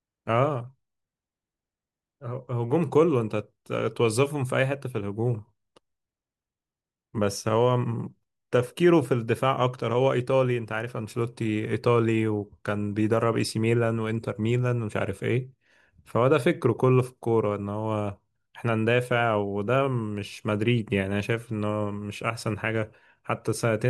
اه ه- هجوم كله انت ت- توظفهم في اي حته في الهجوم بس هو م- تفكيره في الدفاع اكتر هو ايطالي انت عارف انشيلوتي ايطالي وكان بيدرب اي سي ميلان وانتر ميلان ومش عارف ايه فهو ده فكره كله في الكوره ان هو احنا ندافع وده مش مدريد يعني انا شايف انه مش احسن حاجه حتى السنتين